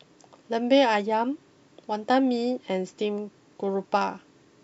Lemper Ayam Wantan Mee and Steamed Garoupa